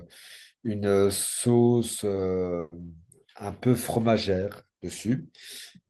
une sauce euh, un peu fromagère dessus,